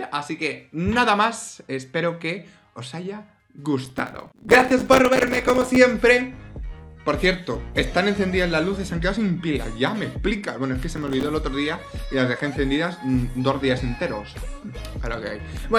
Así que nada más, espero que os haya gustado. Gracias por verme como siempre. Por cierto, están encendidas las luces, se han quedado sin pilas. Ya me explica. Bueno, es que se me olvidó el otro día y las dejé encendidas mm, dos días enteros. que